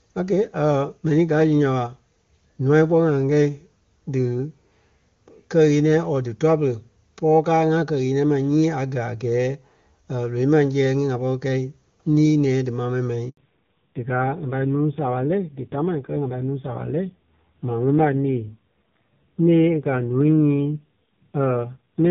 Okay M̀ɛnii káa zu nya ɓa nûa kpɔ́ ŋá ŋ́gɛi dí kɛ ɣeniɛi or dí tûa-pere pɔɔ káa ŋa kɛ ɣeniɛi ma nyii a gɛ́ a gɛɛ lonii ma ńzee ŋí ŋa pɔri kɛi lìi nɛ̃ɛ dímaa mɛni ma díkaa ŋa pâi nuu saaɓa lɛ́ dí támaa kɛlɛ ŋa pâi nuu saaɓa lɛ́ maa ŋuŋ ɓa ńee. Née e kɛ̀ a nuu nyii ŋ́ɛi